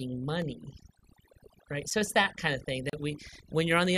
money. Right? So it's that kind of thing that we when you're on the